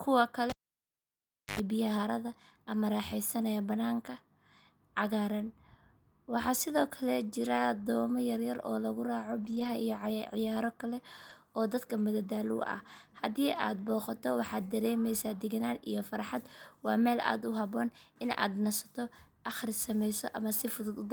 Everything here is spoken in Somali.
kuwa kale biyaha harada ama ku raaxaysanaya bannaanka cagaaran. Waxaa sidoo kale jira doomo yaryar oo lagu raaco biyaha iyo ciyaaro kale oo dadka madadaalo u ah. Haddii aad booqato, waxaad dareemaysaa deganaan iyo farxad. Waa meel ku habboon in aad nasato, akhris sameyso, ama si fudud u